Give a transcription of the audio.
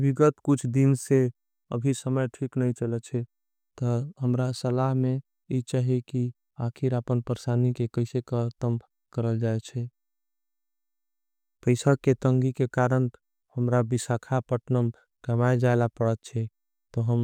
विगत कुछ दिन से अभी समय ठीक नहीं चलचे। तो हमरा सलाह में ये चाहे कि आखिर आपन। परसाणी के कैसे करतम करल जाएचे पैशा के। तंगी के कारण हमरा विशाखा पत्नम गमाई जायला। पड़ाचे तो